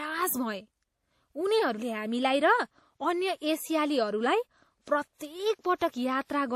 निराश भएँ, उनीहरूले हामीलाई र अन्य एसियालीहरूलाई प्रत्येकपटक यात्रा